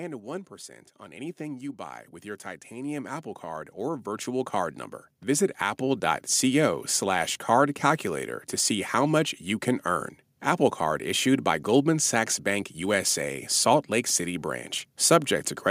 1% on anything you buy with your titanium Apple Card or virtual card number. Visit apple.co slash card calculator to see how much you can earn. Apple Card issued by Goldman Sachs Bank USA, Salt Lake City branch. Subject to credit